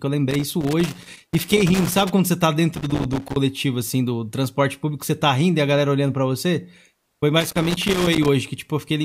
que eu lembrei isso hoje e fiquei rindo. Sabe quando você tá dentro do, do coletivo, assim, do transporte público, você tá rindo e a galera olhando para você? Foi basicamente eu aí hoje, que, tipo, eu fiquei me,